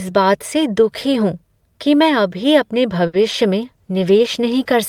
बात से दुखी हूँ कि मैं अभी अपने भविष्य में निवेश नहीं कर